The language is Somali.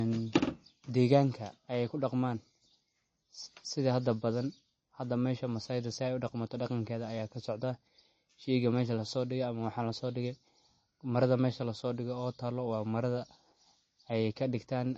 deganka ey kudaqman sida hda badan hda sida masayda ey udaqmato aya kasocda sheyga meesha lasodige marada meesha lasodige wa marada ey kadigtan